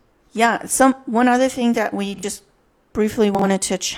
yeah, some one other thing that we just briefly wanted to chat